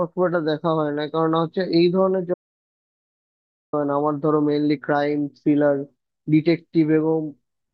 আমার খুব একটা দেখা হয় না কারণ হচ্ছে এই ধরনের হয় না আমার ধরো মেইনলি ক্রাইম থ্রিলার ডিটেকটিভ এবং